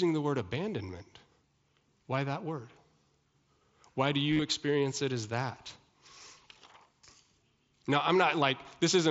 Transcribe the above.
the word abandonment. Why that word? Why do you experience it as that? Now, I'm not like, this isn't